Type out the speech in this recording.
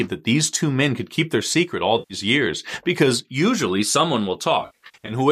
that these two men could keep their secret all these years because usually someone will talk and whoever